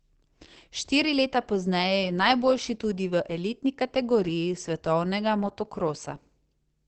Štiri leta pozneje je najboljši tudi v elitni kategoriji svetovnega motokrosa.